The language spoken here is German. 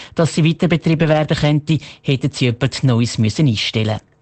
dass sie weiter betrieben werden könnte, hätten sie jemand Neues einstellen müssen.